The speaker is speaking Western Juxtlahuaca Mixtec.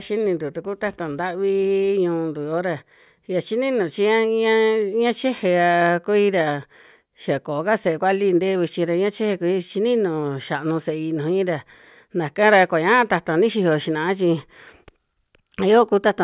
xinintu taku ta'ta ntavii ñu'untu yo'o ra, ya chi ninu chi ñia, ñia chejea kui ra ya koo ka se'e kuali ntee vichi ra, ña cheje kui chininu xianu se'ei nujui ra naka ra koñaa ta'ta nio xiyo xinaa chi, ya yoo ku ta'ta